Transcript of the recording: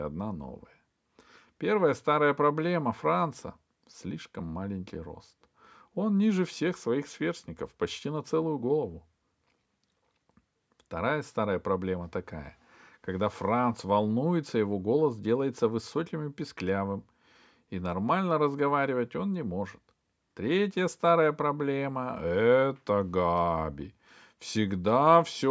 одна новая. Первая старая проблема Франца слишком маленький рост. Он ниже всех своих сверстников, почти на целую голову. Вторая старая проблема такая. Когда Франц волнуется, его голос делается высоким и писклявым, и нормально разговаривать он не может. Третья старая проблема — это Габи. Всегда все